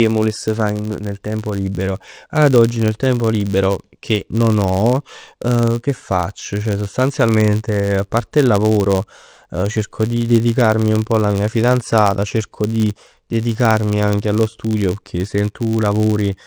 m' vuless fa nel tempo libero. Ad oggi nel tempo libero che non ho che faccio? Ceh sostanzialmente apparte il lavoro cerco di dedicarmi un pò alla mia fidanzata. Cerco di dedicarmi un pò allo studio. Pecchè se tu lavori,